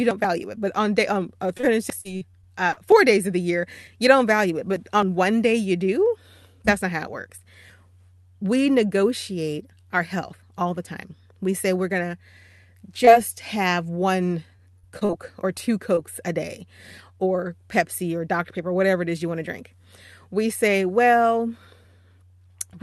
don't value it. But on day um, uh, 360 uh, four days of the year, you don't value it. But on one day you do, that's not how it works. We negotiate our health all the time. We say we're going to just have one Coke or two Cokes a day or Pepsi or Dr. Pepper, whatever it is you want to drink we say, well,